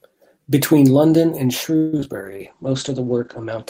Between London and Shrewsbury, most of the work amounted